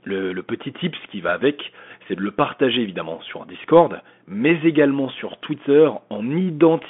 le, petit petit ce qui va avec, c'est de le partager évidemment sur Discord, mais également sur Twitter en identifiant